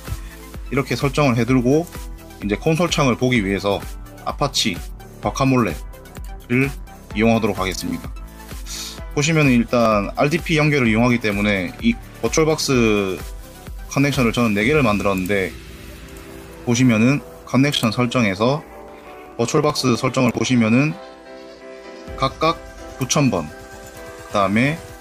이렇게 설정을 해두고 이제 콘솔 창을 보기 위해서 아파치 바카몰레를 이용하도록 하겠습니다. 보시면 일단 RDP 연결을 이용하기 때문에 이 버츄얼박스 커넥션을 저는 4개를 만들었는데 보시면은 커넥션 설정에서 버츄얼박스 설정을 보시면은 각각 9000번 그 다음에